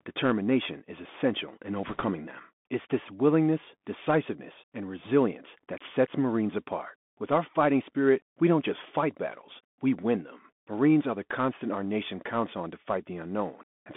determination is essential in overcoming them. It's this willingness, decisiveness, and resilience that sets Marines apart. With our fighting spirit, we don't just fight battles, we win them. Marines are the constant our nation counts on to fight the unknown. And